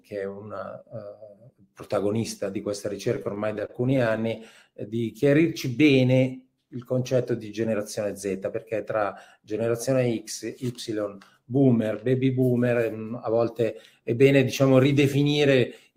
che è una uh, protagonista di questa ricerca ormai da alcuni anni, eh, di chiarirci bene il concetto di generazione Z, perché tra generazione X, Y, boomer, baby boomer, mm, a volte è bene diciamo, ridefinire